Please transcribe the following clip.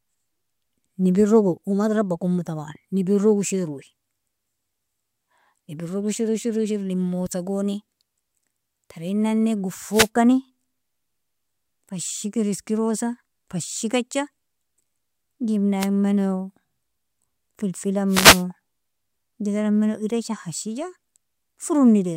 nibirrogo, uu madrabba kumu taban, nibirrog usheir'uui, nibirrog ushir, ushir, ushir limosa goni, tarinane gufokani, fashikir iskirosa, fashikacha, jibnaimmeno, filfilammeno, jezarammeno, idacha hashija furunn'ideru.